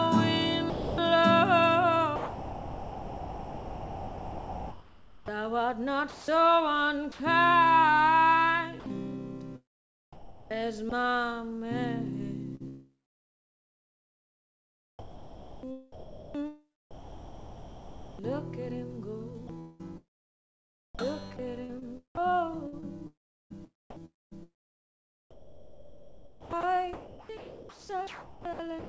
wind, blow. Thou art not so unkind as my man. Look at him go. I can suck